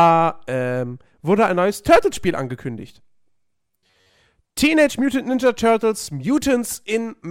zwar ähm, wurde ein neues Turtles-Spiel angekündigt. Teenage Mutant Ninja Turtles Mutants in